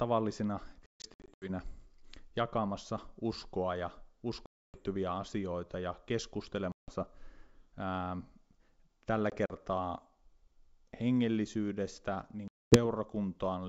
tavallisina kristittyinä jakamassa uskoa ja uskoon liittyviä asioita ja keskustelemassa ää, tällä kertaa hengellisyydestä niin seurakuntaan